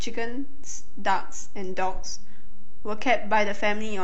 chickens ducks and dogs were kept by the family